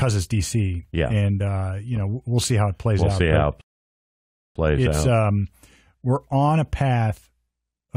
it's DC. Yeah. And uh, you know, we'll see how it plays we'll out. We'll see how it plays it's, out. Um, we're on a path